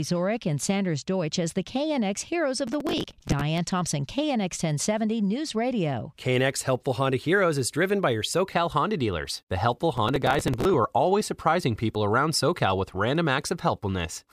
Wiezorek and Sanders Deutsch as the KNX Heroes of the Week. Diane Thompson, KNX 1070 News Radio. KNX Helpful Honda Heroes is driven by your SoCal Honda dealers. The helpful Honda guys in blue are always surprising people around SoCal with random acts of helpfulness.